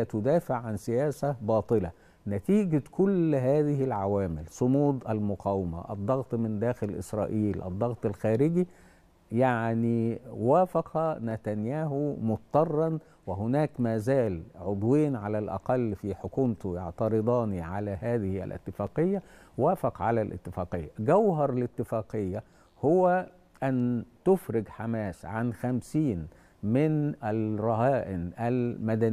تدافع عن سياسه باطله نتيجه كل هذه العوامل صمود المقاومه الضغط من داخل اسرائيل الضغط الخارجي يعني وافق نتنياهو مضطرا وهناك ما زال عضوين على الأقل في حكومته يعترضان على هذه الاتفاقية وافق على الاتفاقية جوهر الاتفاقية هو أن تفرج حماس عن خمسين من الرهائن المدنيين